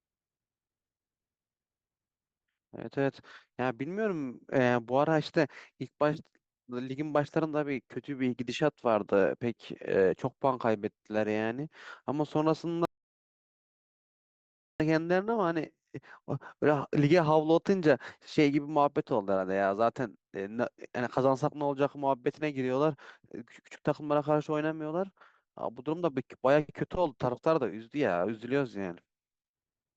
Evet evet. Ya bilmiyorum e, bu ara işte ilk baş ligin başlarında bir kötü bir gidişat vardı. Pek e, çok puan kaybettiler yani. Ama sonrasında kendilerini ama hani o- böyle ha- lige havlu atınca şey gibi muhabbet oldu herhalde ya. Zaten e, ne- yani kazansak ne olacak muhabbetine giriyorlar. E, Küçük, küçük takımlara karşı oynamıyorlar. Aa, bu durum da baya kötü oldu. Taraftar da üzdü ya. Üzülüyoruz yani.